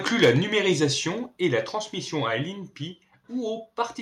inclut la numérisation et la transmission à l’INPI ou aux